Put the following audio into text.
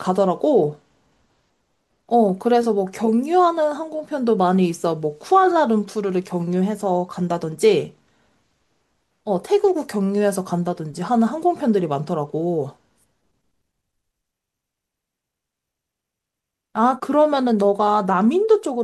가더라고. 어, 그래서 뭐 경유하는 항공편도 많이 있어. 뭐 쿠알라룸푸르를 경유해서 간다든지, 어, 태국을 경유해서 간다든지 하는 항공편들이 많더라고. 아, 그러면은 너가 남인도 쪽으로